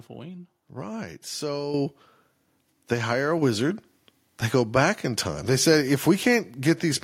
Nephilim. Right. So they hire a wizard. They go back in time. They say if we can't get these